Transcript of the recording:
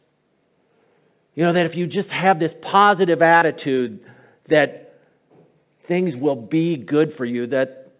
You know, that if you just have this positive attitude that things will be good for you, that